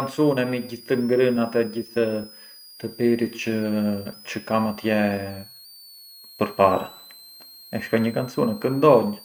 kancune me gjith të ngrënërat e gjthë të pirit çë… çë kam atje përpara, e shkruanj një kancune, këndonj